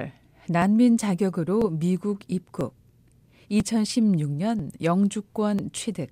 난민 자격으로 미국 입국, 2016년 영주권 취득,